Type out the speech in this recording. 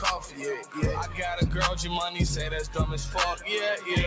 coffee, yeah, yeah I got a girl, G Money say that's dumb as fuck Yeah, yeah